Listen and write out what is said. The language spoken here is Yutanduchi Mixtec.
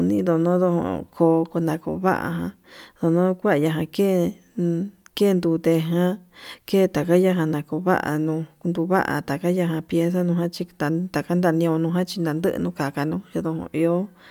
nuni ndono ko'o ndunakuva'a, ndono kuaya ke'e uun kendute ján ke'e takuvaya ke'e nakuvanuu nduva'a takaya jan pieza nokuan chita uun taka taniunu ján chinatengu kakanu jindon iho